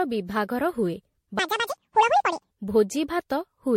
ବିଭାଘର ହୁଏ, ବାଜା ବାଜେ, ହୁଳୁହୁଳି ପଡ଼େ, ଭୋଜିଭାତ ହୁଏ